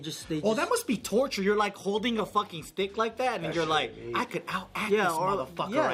just they. Oh, that must be torture. You're like holding a fucking stick like that, and that you're like, be. I could out act yeah, this or, motherfucker yeah, right